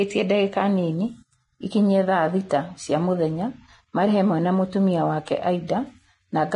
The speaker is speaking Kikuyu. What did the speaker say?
dagĩka nini ĩkinye ya thaa thita cia muthenya marĩ hamwe na mũtumia wake ĩda na